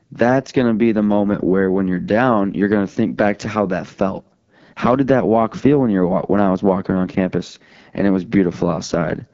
that's going to be the moment where when you're down, you're going to think back to how that felt. How did that walk feel when you're when I was walking around campus and it was beautiful outside?